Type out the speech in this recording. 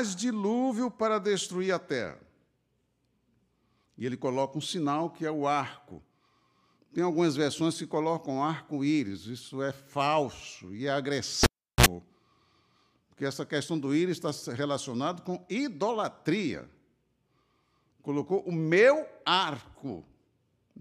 dilúvio para destruir a terra. E ele coloca um sinal que é o arco. Tem algumas versões que colocam arco-íris, isso é falso e é agressivo, porque essa questão do íris está relacionada com idolatria. Colocou o meu arco,